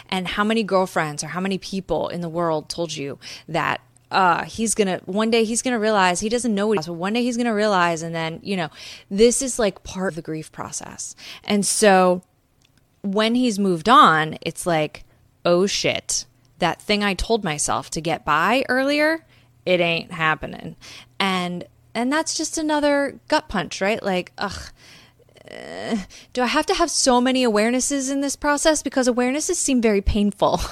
And how many girlfriends or how many people in the world told you that uh, he's gonna one day he's gonna realize he doesn't know what lost, but one day he's gonna realize, and then you know, this is like part of the grief process. And so when he's moved on, it's like, oh shit, that thing I told myself to get by earlier, it ain't happening and and that's just another gut punch, right? Like, ugh. Uh, do I have to have so many awarenesses in this process? Because awarenesses seem very painful.